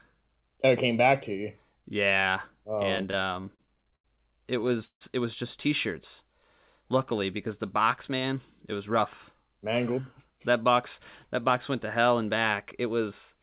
Oh, it came back to you. Yeah, um, and um, it was it was just t-shirts. Luckily, because the box man, it was rough. Mangled. that box that box went to hell and back. It was